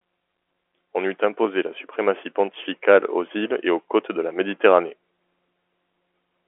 On eût imposé la suprématie pontificale aux îles et aux côtes de la Méditerranée.